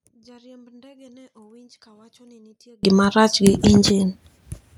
Jariemb ndege ne owinj kawacho ni ne nitie gimarach gi injin.